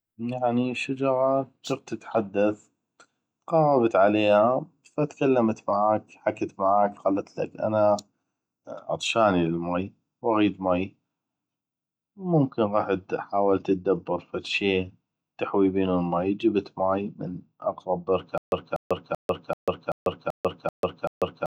يعني شجغة تطيق تتحدث تقغبت عليها فتكلمت معاك حكت معاك قلتلك انا عطشاني للمي واغيد مي ممكن غحت حاولت تدبر فدشي تحوي بينو المي جبت مي من اقغب بركه